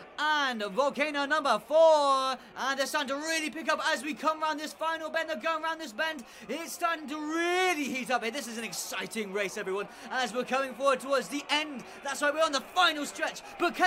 and Volcano number four. And it's starting to really pick up as we come around this final bend. They're going around this bend. It's starting to really heat up here. This is an exciting race, everyone, as we're coming forward towards the end. That's why we're on the final stretch. But can